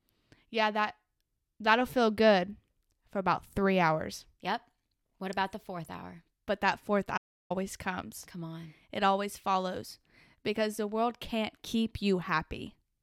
yeah, that, that'll feel good for about three hours. Yep. What about the fourth hour? But that fourth hour always comes. Come on. It always follows because the world can't keep you happy.